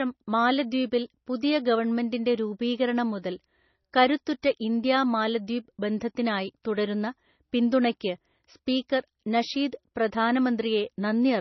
മാലദ്വീപില്‍ പുതിയ ഗവണ്മെന്റിന്റെ രൂപികരണം മുതല്‍ കരുത്തുറ്റ ഇന്ത്യാ മാലദ്വീപ് ബന്ധത്തിനായി തുടരുന്ന പിന്തുണയ്ക്ക് സ്പീക്കര്‍ നഷീദ് പ്രധാനമന്ത്രിയെ നന്ദി